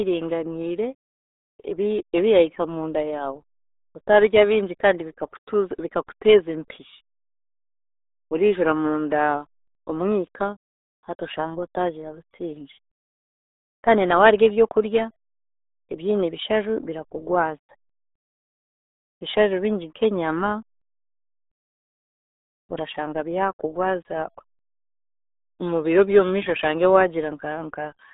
ebiringaniire ebi- ebirahika munda yaawe, otaadya bingi kandi bikakutuza bikakuteeza empihi, orijura munda omwika, hati oshange otagira busingye. Kandi nawadya ebyokudya ebyine ebishaju birakugwaza, ebishaju bingi nk’enyama, orashanga by’akugwaza, mubiro by’omumisho oshange waagira nka nka